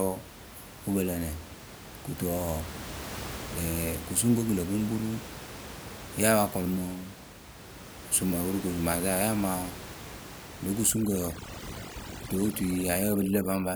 wɔɔ, kɨ wǝ pǝ lǝ nɛ? Kɨto wɔɔ, kusuŋkǝ kɨ lǝ kpuŋkpuruŋ. Mǝŋ ya pa kɔlʊ mɨ sʊma worokoe kɨmaakɨ paa ya maa lǒ kusuŋkǝ wɔɔ, kɨto otui ya yǝ́ǝ pɨlɨ lǝ baŋpa.